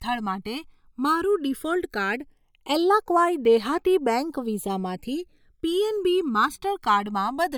method માટે મારું default card એલ્લાક્વાઈ દેહાતી બેંક વિઝામાંથી પીએનબી માસ્ટરકાર્ડમાં બદલો